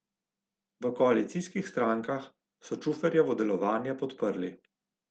V koalicijskih strankah so Čuferjevo delovanje podprli.